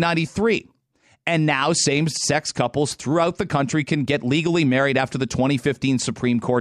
1993. And now, same sex couples throughout the country can get legally married after the 2015 Supreme Court